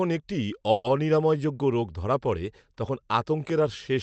একটি অনিরাময়যোগ্য রোগ ধরা পড়ে, তখন আতঙ্কের আর শেষ